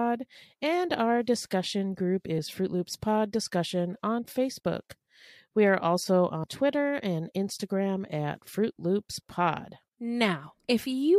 and our discussion group is Fruit Loops Pod Discussion on Facebook. We are also on Twitter and Instagram at Fruit Loops Pod. Now, if you